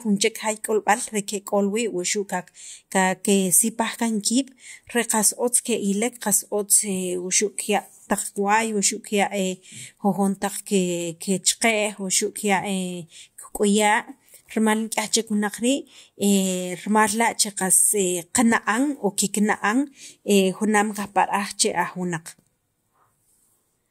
jun chek jaay k'olb'al re ke k'ol wii' wuxu' qa kake sipaj kaan kiib' re qas otz ke'ilek, qas otz wuxu' kiya' taq kiwaay, wuxu' kiya jujon taq cheqa'j wuxu' kiya' kik'uya' rimal nik'yaj chek wunaq rii', rimal la' qas qana'n o kikna'an junaam kajpa' ra'aj che aj wunaq